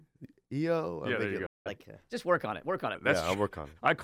EO. I yeah, there you go. Like, uh, Just work on it. Work on it. That's yeah, I'll work on it. I